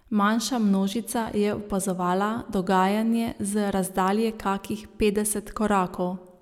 Manjša množica je opazovala dogajanje z razdalje kakih petdeset korakov.